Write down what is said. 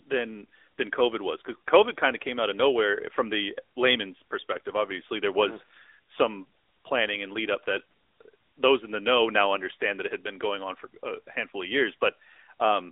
than than COVID was because COVID kind of came out of nowhere from the layman's perspective. Obviously, there was mm-hmm. some planning and lead up that those in the know now understand that it had been going on for a handful of years. But um,